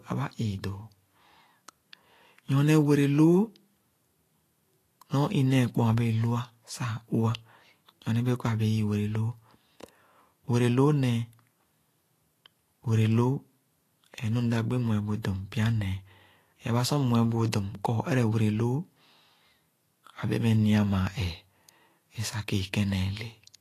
āba-ii do Nyorn wereloo nɔr i-neekpoa bee lu, sah ā u a. Nyorne bēē kɔr ā bēē i-wereloo. Wereloo nee. Wereloo, ēē nu mda gbi mue bu dum pya nēē. Ābā sor mmue bu ō dum kɔr ō ere wereloo, ābēē meh nia māā ēē é sah kii kèn nēē lè.